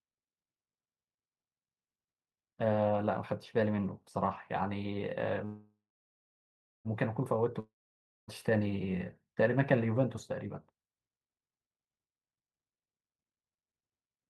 آه لا ما خدتش بالي منه بصراحه يعني آه ممكن اكون فوتته ماتش تاني تقريبا كان ليوفنتوس تقريبا